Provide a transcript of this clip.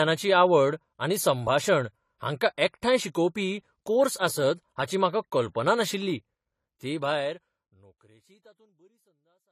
आवड आनी संभाशण हांकां एकठांय शिकवपी कोर्स आसत हाची म्हाका कल्पना नाशिल्ली, तेभायर नोकरेचीय तातूंत बरी संद आसा.